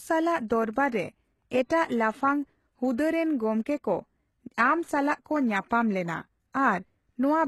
ᱥᱟᱞᱟᱜ ᱫᱚᱨᱵᱟᱨ ᱨᱮ ᱮᱴᱟᱜ ᱞᱟᱯᱷᱟᱝ ᱦᱩᱫᱟᱹ ᱨᱮᱱ ᱜᱚᱢᱠᱮ ᱠᱚ ᱟᱢ ᱥᱟᱞᱟᱜ ᱠᱚ ᱧᱟᱯᱟᱢ ᱞᱮᱱᱟ ᱟᱨ ᱱᱚᱣᱟ